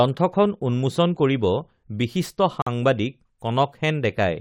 গ্ৰন্থখন উন্মোচন কৰিব বিশিষ্ট সাংবাদিক কনকসেন ডেকাই